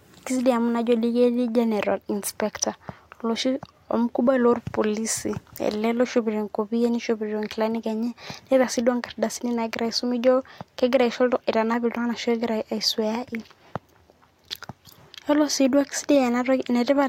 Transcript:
kayeu si nanu najo eji General inspector loshi olmkubwai loolpolisi ale oishopito enkopia neishopito inkalanik enye, iyolo sii duo nkardasini nagira aisum nijoo kegira aitanap ltungana ashuu aisweain, iyolo sii duo kesidai enatoki enetipat